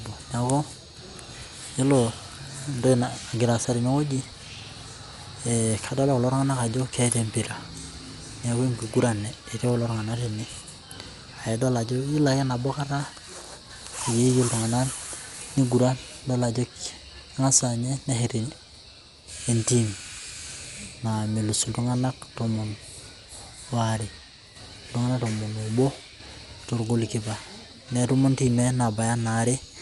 yiolo entokinagira asa tenewueji na kadolta kulo tunganak ajo keeta empira neaku enkigura etii kulo tunganak tene yiolo ake nabo kata peyieu ltunganak niguran kengasa nye neshet entim na melus ltunganak tomon aare ltunganak tomon obo torgolikipa netumo ntimi nabaya are